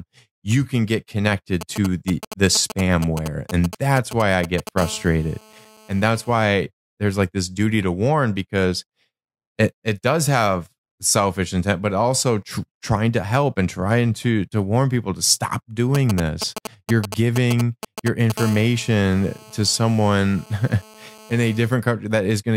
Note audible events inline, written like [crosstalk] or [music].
you can get connected to the the spamware and that's why I get frustrated. And that's why there's like this duty to warn because it it does have selfish intent but also tr- trying to help and trying to to warn people to stop doing this. You're giving your information to someone [laughs] in a different country that is going